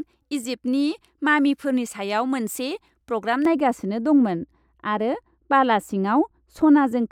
इजिप्टनि मामिफोरनि सायाव मोनसे प्रग्राम नायगासिनो दंमोन आरो बाला सिङाव सनाजों